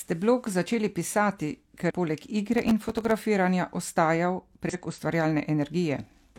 Ste blog začeli pisati, poleg igre in fotografiranja ostajal presežek ustvarjalne energije?